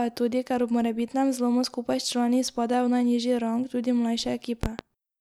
je tudi, ker ob morebitnem zlomu skupaj s člani izpadejo v najnižji rang tudi mlajše ekipe.